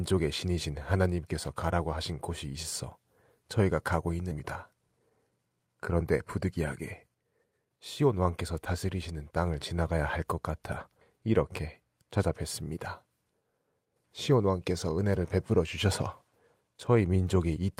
민족의 신이신 하나님께서 가라고 하신 곳이 있어 저희가 가고 있는 중입니다. 그런데 부득이하게 시온 왕께서 다스리시는 땅을 지나가야 할 것 같아 이렇게 찾아뵙습니다. 시온 왕께서 은혜를 베풀어 주셔서 저희 민족이 이